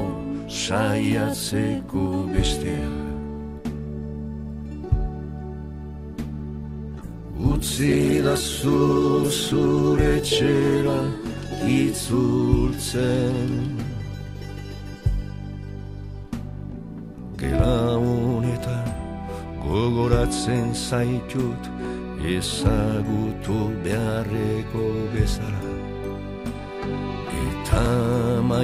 saiatzeko bestea utzi da zu zure txera itzultzen Gela honetan gogoratzen zaitut ezagutu beharreko bezala Eta